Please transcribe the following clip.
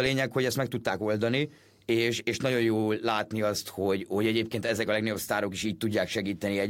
lényeg, hogy ezt meg tudták oldani, és, és nagyon jó látni azt, hogy, hogy egyébként ezek a legnagyobb sztárok is így tudják segíteni